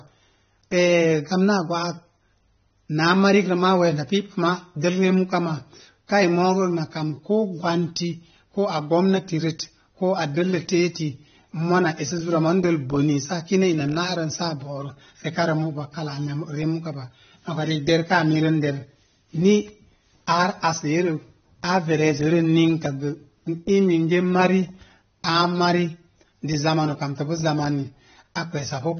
gamnáá gwa'ak na marirə ma we̱e̱s na piipa ma dəl ree mu'ka pa. Kai moogo na kam koo gwanti. Ko gomnatirət koo a dəllə te'etti, mona esə zura mondo bone sə a kine ina na'rə-n sə a bo'ro re múpa kala anya ree muka pa. Noka riik derkaa miirə n derak ni áár assee rə, áá verezoirə ninka gə, n ii minge mari àá mari, dé zamanu kamtəpu zamanu a kwe̱e̱sapu